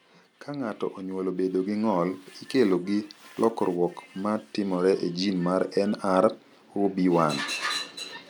Ka ng’ato onyuolo bedo gi ng’ol, ikelo gi lokruok ma timore e jin mar NR0B1.